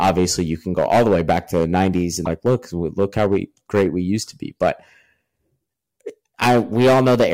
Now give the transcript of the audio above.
obviously you can go all the way back to the '90s and like, look, look how we great we used to be. But I we all know that